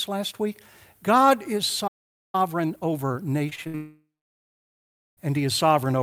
last week. God is sovereign over nations, and He is sovereign